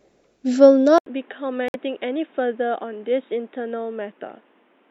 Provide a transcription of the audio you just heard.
we will not be commenting any further on this internal matter